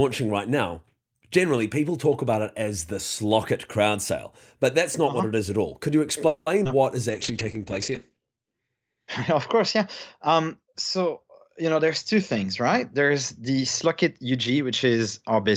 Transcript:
launching right now, Generally, people talk about it as the Slockit crowd sale, but that's not uh-huh. what it is at all. Could you explain no. what is actually taking place here? of course, yeah. Um, so you know, there's two things, right? There's the Slockit UG, which is our